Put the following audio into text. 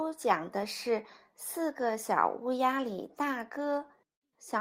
讲的是四个小乌鸦里大哥小